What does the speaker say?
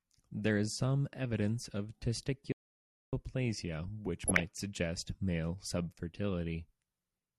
There is some evidence of testicular hypoplasia which might suggest male subfertility.